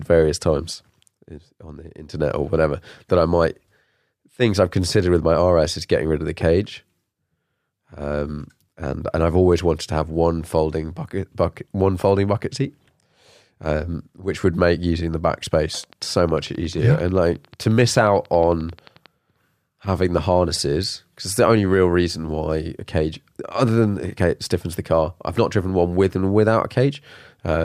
various times eh, on the internet or whatever that I might things I've considered with my RS is getting rid of the cage. Um, and and I've always wanted to have one folding bucket bucket one folding bucket seat, um, which would make using the backspace so much easier. Yeah. And like to miss out on having the harnesses because it's the only real reason why a cage, other than okay, it stiffens the car. I've not driven one with and without a cage.